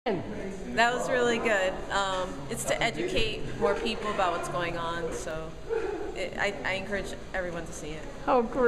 That was really good. Um, it's to educate more people about what's going on, so it, I, I encourage everyone to see it. Oh, great.